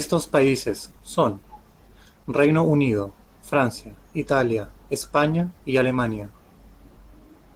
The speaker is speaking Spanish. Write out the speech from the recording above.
Estos países son: Reino Unido, Francia, Italia, España y Alemania.